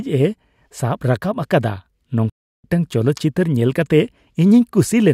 ᱥᱟᱹᱦᱤᱡᱼᱮ ᱥᱟᱵ ᱨᱟᱠᱟᱵ ᱟᱠᱟᱫᱟ ᱱᱚᱝᱠᱟᱱ ᱢᱤᱫᱴᱟᱝ ᱪᱚᱞᱚᱛ ᱪᱤᱛᱟᱹᱨ ᱧᱮᱞ ᱠᱟᱛᱮ ᱤᱧᱤᱧ ᱠᱩᱥᱤ